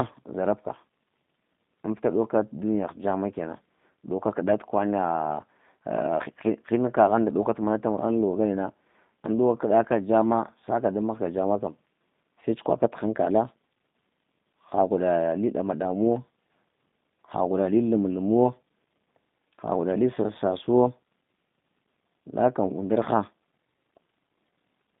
zarab ka ŋ vita ɗow ka t’ duniyagh dzama ke nan, ke nan, ɗow ka t’ kəɗaa kwana hini kagh dow ka t’ mon ŋ luwa ŋgana na ŋ nogh kəɗa ka dzama sasaka da mahga dzama kam, se tsukwa ka t’ hankala, ha gwaɗa li ɗama-ɗam wo ha gwaɗa li ləm-ləm wo, ha gwaɗa li sassas-wo, laka undar rgha,